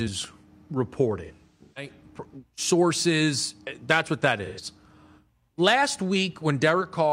is reporting, right? Sources, that's what that is. Last week, when Derek